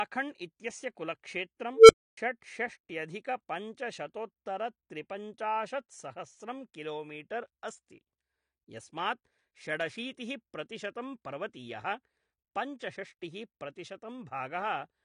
इत्यस्य कुलक्षेत्रं षड्षष्ट्यधिकपञ्चशतोत्तरत्रिपञ्चाशत्सहस्रं किलोमीटर् अस्ति, यस्मात् षडशीतिः प्रतिशतं पर्वतीयः, पञ्चषष्टिः प्रतिशतं भागः